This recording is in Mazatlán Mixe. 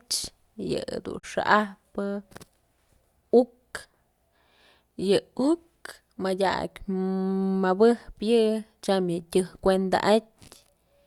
yë dun xa'ajpë ukë yë ukë madyak mëbëp yë tyam yë tyëjk kuenda atyë